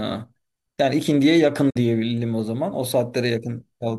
Ha. Yani ikindiye yakın diyebilirim o zaman. O saatlere yakın